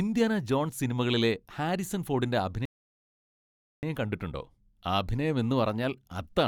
Indiana Jones സിനിമകളിലെ Harrison ഫോഡിൻ്റെ അഭിനയം കണ്ടിട്ടുണ്ടോ? അഭിനയം എന്ന് പറഞ്ഞാൽ അതാണ്.